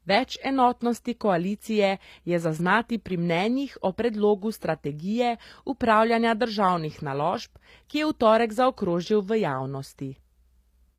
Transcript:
Več enotnosti koalicije je zaznati pri mnenjih o predlogu strategije upravljanja državnih naložb, ki je v torek zaokrožil v javnosti.